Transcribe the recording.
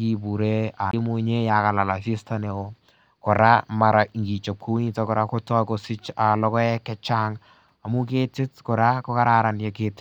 nekikuren anan nekimunyen Yoon kalal asista. Kora mara infichob kounito kosich lokoek chechang ngamuun kit kora kokraran nekechabe